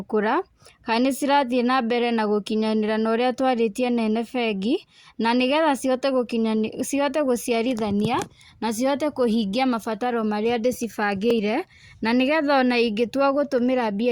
gũkũra kana ni cirathiĩ nambere na gũkinyanĩra na ũrĩa twarĩtie na ene bengi, na nĩgetha cihote gũciarithania na cihote kũhingia mabataro marĩa ndĩcibangĩire na nĩgetha ona ingĩtua gũtũmĩra mbia